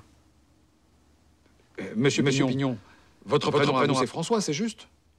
Euh, Monsieur Pignon, votre prénom à vous, c'est François, c'est juste